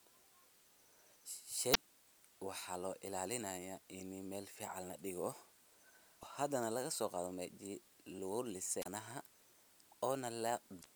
, waxa lo ilalinaya ini meel fican la digoh hadana laga so qaathoh, meshi lagu leesay canaha, oo la